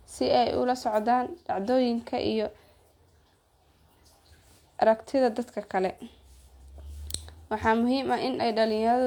si ay ula socdaan dhacdooyinka iyo aragtida dadka kale. Waxaa muhiim ah in dhalinyaradu